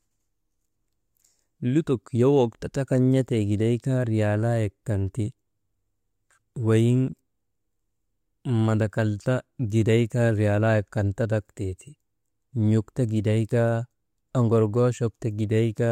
lutok yowok ta trakan n̰atee giday kaa riyaleyek kan ti, weyiŋ mandakal ta giday kaa riyalayek kan ta drak tee ti, n̰uk ta giday kaa, oŋorŋoochok ta giday